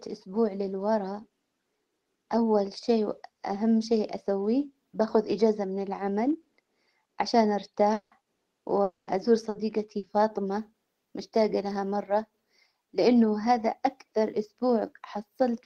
أسبوع للورا أول شي وأهم شي أسويه بأخذ إجازة من العمل عشان أرتاح، وأزور صديجتي فاطمة مشتاجة لها مرة، لإنه هذا أكثر أسبوع حصلت